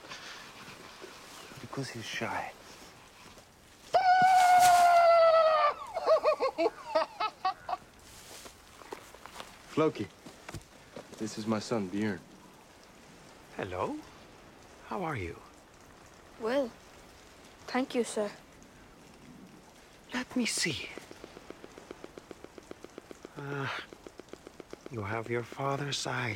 Because he's shy. Floki. This is my son, Bjorn. Hello. How are you? Well, thank you, sir. Let me see. Ah, uh, you have your father's